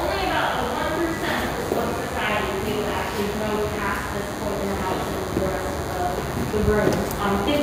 rooms. Um,